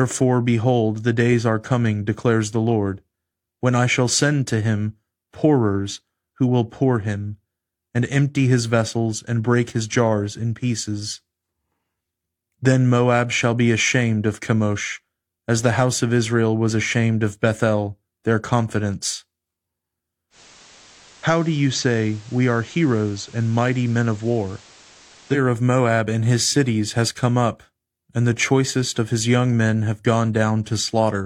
Therefore, behold, the days are coming, declares the Lord, when I shall send to him pourers who will pour him, and empty his vessels, and break his jars in pieces. Then Moab shall be ashamed of Chemosh, as the house of Israel was ashamed of Bethel, their confidence. How do you say, We are heroes and mighty men of war? The destroyer of Moab and his cities has come up and the choicest of his young men have gone down to slaughter,